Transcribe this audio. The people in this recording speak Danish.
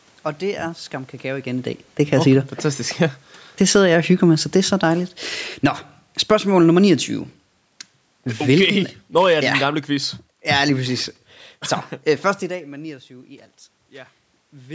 og det er skam kakao igen i dag. Det kan jeg oh, sige dig. Fantastisk, ja. Det sidder jeg og hygger med, så det er så dejligt. Nå, spørgsmål nummer 29. Okay. Hvilken... Nå ja, den ja. gamle quiz. Ja, lige præcis. Så, øh, først i dag med 29 i alt. Ja. Hvilken